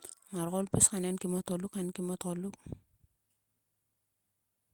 ngar koul pis kainkim o tgoluk. kainkim o tgoluk.